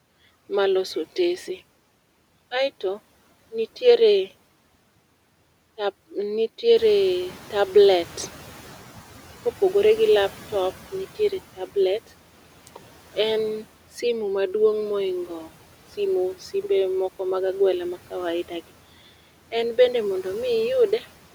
maloso otese. Aeto nitiere nitiere tablet kopogore gi laptop nitiere tablet, en simu maduong' moingo simu simbe moko mag agwela ma kawaida gi. En be mondo mi iyude